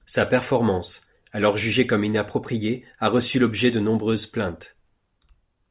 Sa performance, alors jugée comme inappropriée a reçu l'objet de nombreuses plaintes.